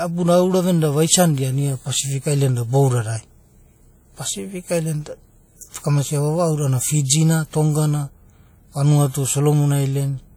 abuda auraveni vaisanda a'ana ia pasifik ailenda boudadai. Pasifik ailenda kamasia vava'auda a'ana Fiji na, Tonga na, Vanuatu na,